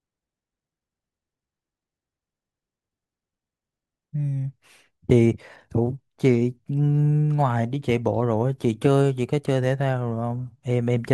ừ chị thủ chị ừ, ngoài đi chạy bộ rồi chị chơi chị có chơi thể thao rồi không em em chơi